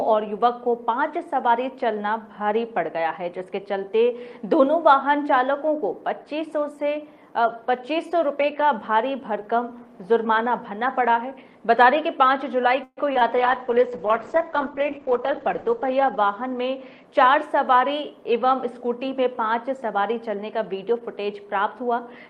और युवक को पांच सवारी चलना भारी पड़ गया है जिसके चलते दोनों वाहन चालकों को 2500 से पच्चीस सौ रुपये का भारी भरकम जुर्माना भरना पड़ा है बता दें कि 5 जुलाई को यातायात पुलिस व्हाट्सएप कंप्लेंट पोर्टल पर दोपहिया वाहन में चार सवारी एवं स्कूटी में पांच सवारी चलने का वीडियो फुटेज प्राप्त हुआ